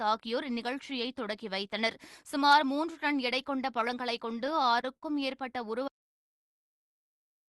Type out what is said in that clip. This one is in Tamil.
ஆகியோர் இந்நிகழ்ச்சியை தொடக்கி வைத்தனர் சுமார் மூன்று டன் எடை கொண்ட பழங்களை கொண்டு ஆறுக்கும் மேற்பட்ட உருவங்கள்